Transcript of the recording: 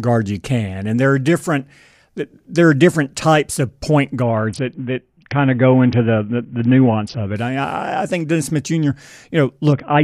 guard, you can. And there are different there are different types of point guards that, that kind of go into the, the, the nuance of it. I, I think Dennis Smith Jr., you know, look,